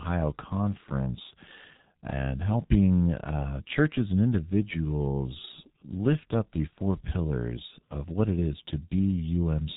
Ohio Conference and helping uh, churches and individuals lift up the four pillars of what it is to be